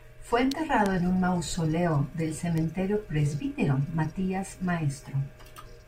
Fue enterrado en un mausoleo del Cementerio Presbítero Matías Maestro.